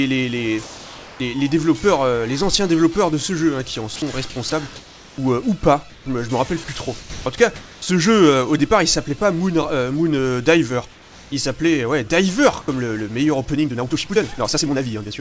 les, les, les, développeurs, les anciens développeurs de ce jeu qui en sont responsables. Ou, pas, je me, me, rappelle plus trop. En tout cas, ce jeu au départ il s'appelait pas Moon, Moon Diver. Il s'appelait, ouais, Diver, comme le, meilleur opening de Naruto Shippuden. Alors ça c'est mon avis, hein, bien sûr.